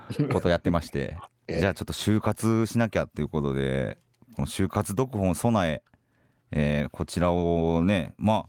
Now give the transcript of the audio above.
ことやってまして、じゃあちょっと就活しなきゃということで、この就活読本備え、えー、こちらをね、まあ、